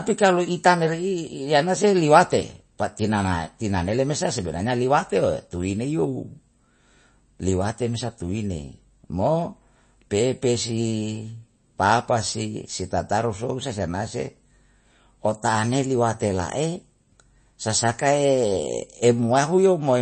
tapi itane re'i yanase liwate, patinanae tinanele me sa sebenarnya liwateo, tuine yo. Liwate sa tuine, mo pepesi papasi si tataru sou sa si anase otane liwate la'e sasakae emwahu yo muwae